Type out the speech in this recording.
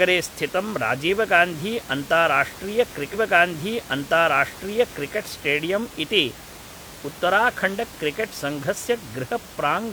स्थितं राजीवगान्धी अन्ताराष्ट्रियक्रिकेट्स्टेडियम् इति उत्तराखण्डक्रिकेट्सङ्घस्य गृहप्राङ्गणम्